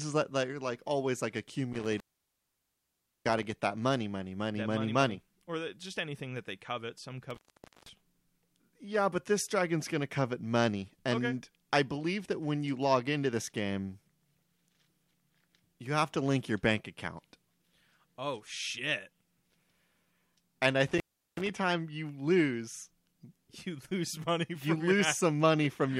is that, that you're like always like accumulating get that money, money, money, money, money, money, or the, just anything that they covet. Some covet Yeah, but this dragon's gonna covet money, and okay. I believe that when you log into this game, you have to link your bank account. Oh shit! And I anytime you lose, you lose money. you lose some money from your